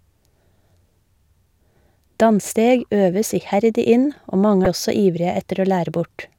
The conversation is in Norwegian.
Dansesteg øves iherdig inn, og mange er også ivrige etter å lære bort.